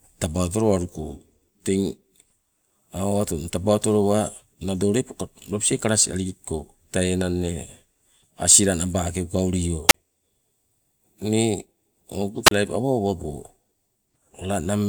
taba otolowaluko, teng awa owaatu taba otolowa lepo nawalo kalasi aliko, tei enanne asila nabaake ukalio. Nii o gut laip awa owago, la